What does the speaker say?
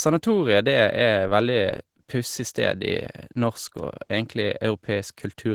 Sanatoriet, det er veldig pussig sted i norsk og egentlig europeisk